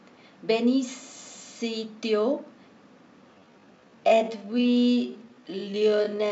Benny Se Teo Edwy Lyonet